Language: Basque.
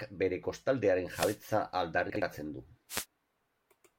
bere kostaldearen jabetza aldarrikatzen du.